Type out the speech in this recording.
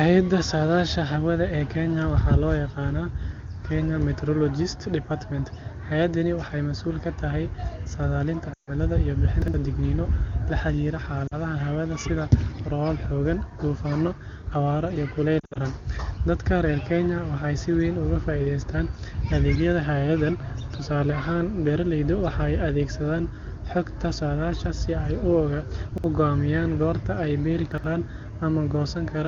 Hay’adda saadaasha hawada ee Kenya waxaa loo yaqaan Kenya Meteorological Department. Hay’adani waxay masuul ka tahay saadaalinta cimilada iyo bixinta digniino la xiriira xaaladaha hawada sida roobab xooggan, duufaanno, abaaro iyo kulayl daran. Dadka reer Kenya waxay si weyn uga faa’iideeyaan adeegyada hay’addan. Tusaale ahaan, beeraleydu waxay adeegsadaan xogta saadaasha si ay u go’aamiyaan goorta ay beeri karaan ama goosan karaan